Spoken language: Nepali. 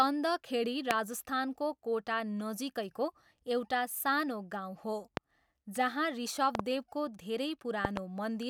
चन्द खेडी राजस्थानको कोटा नजिकैको एउटा सानो गाउँ हो जहाँ ऋषभदेवको धेरै पुरानो मन्दिर